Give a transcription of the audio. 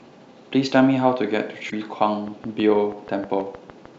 Please Tell Me How to get to Chwee Kang Beo Temple